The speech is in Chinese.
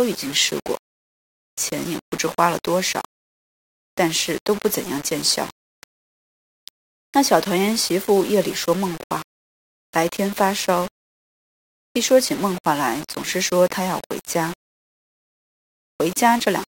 已经试过，钱也不知花了多少，但是都不怎样见效。那小团圆媳妇夜里说梦话，白天发烧。一说起梦话来，总是说她要回家。回家这两